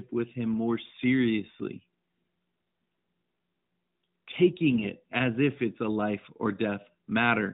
with Him more seriously? Taking it as if it's a life or death matter